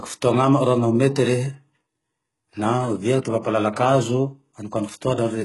fotoa amao raho naho mete rehe na ovia ty mampalalake azo, anokano fotoany aho